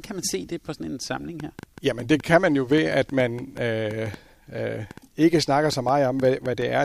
kan man se det på sådan en samling her? Jamen det kan man jo ved, at man øh, øh, ikke snakker så meget om, hvad, hvad det er,